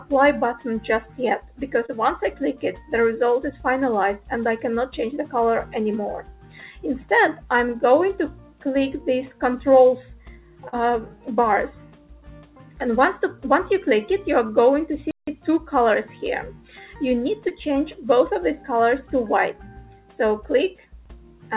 apply button just yet because once I click it, the result is finalized and I cannot change the color anymore. Instead, I'm going to click these controls uh, bars and once, the, once you click it, you're going to see two colors here. You need to change both of these colors to white. So click